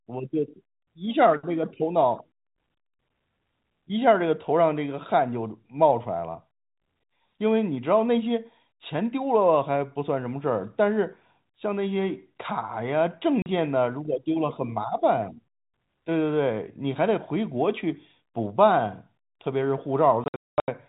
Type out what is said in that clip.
我就一下儿这个头脑，一下儿这个头上这个汗就冒出来了。因为你知道那些钱丢了还不算什么事儿，但是像那些卡呀、证件呢，如果丢了很麻烦啊。对对对，你还得回国去补办，特别是护照在国外